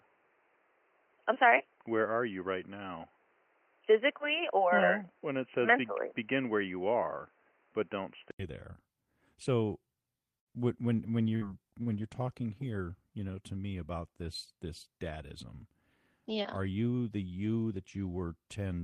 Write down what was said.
I'm sorry? Where are you right now? physically or well, when it says be- begin where you are, but don't stay there. So when when you're when you're talking here, you know, to me about this this dadism, yeah, are you the you that you were ten